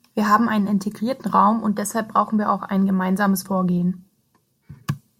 Wir haben einen integrierten Raum und deshalb brauchen wir auch ein gemeinsames Vorgehen.